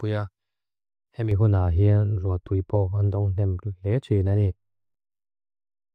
Hemihunahé án roa tuipó andóng nemruilea trín áni.